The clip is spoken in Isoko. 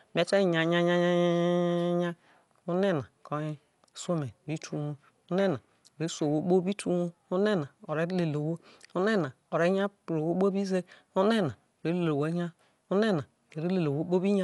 me nya nya nya nya ole na o re su ohwo kpobi te uwuo ole na